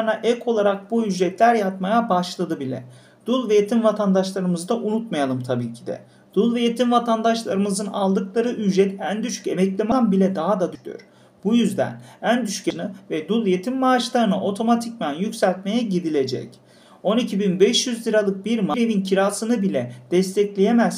ek olarak bu ücretler yatmaya başladı bile. Dul ve yetim vatandaşlarımızı da unutmayalım tabii ki de. Dul ve yetim vatandaşlarımızın aldıkları ücret en düşük emekli maaşından bile daha da düşüktür. Bu yüzden en düşük maaşını ve dul yetim maaşlarını otomatikman yükseltmeye gidilecek. 12.500 liralık bir maaş evin kirasını bile destekleyemezken